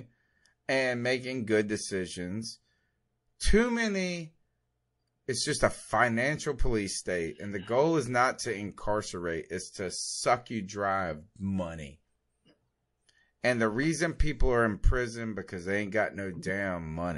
and making good decisions. Too many it's just a financial police state, and the goal is not to incarcerate; it's to suck you dry of money. And the reason people are in prison because they ain't got no damn money.